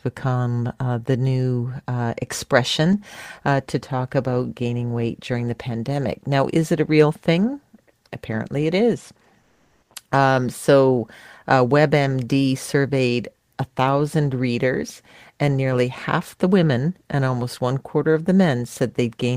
become uh, the new uh, expression uh, to talk about gaining weight during the pandemic. Now, is it a real thing? Apparently, it is. Um, so, uh, WebMD surveyed a thousand readers, and nearly half the women and almost one quarter of the men said they'd gained